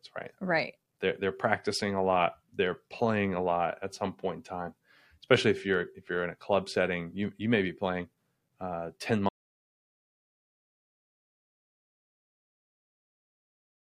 right right they're, they're practicing a lot they're playing a lot at some point in time especially if you're if you're in a club setting you you may be playing uh, 10 months